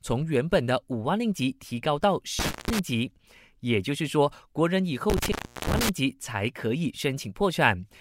从原本的五万令吉提高到十吉。也就是说，国人以后吉才可以申请破产。